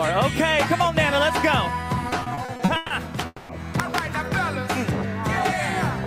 Okay, come on, Nana, let's go. Huh.